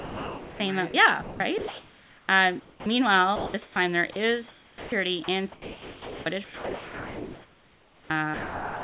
MO too. Same, right? yeah, mm. right. Uh, meanwhile, this time there is security and CCTV footage from the time, uh,